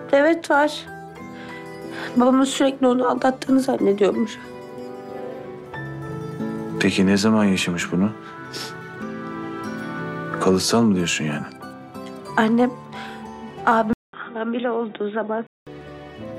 Evet var. Babamın sürekli onu aldattığını zannediyormuş. Peki ne zaman yaşamış bunu? Kalıtsal mı diyorsun yani? Annem abim hamile olduğu zaman